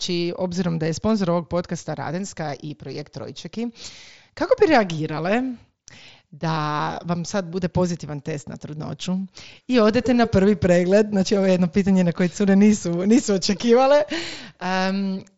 znači, obzirom da je sponsor ovog podcasta Radenska i projekt Trojčeki, kako bi reagirale da vam sad bude pozitivan test na trudnoću i odete na prvi pregled, znači ovo je jedno pitanje na koje cure nisu, nisu očekivale,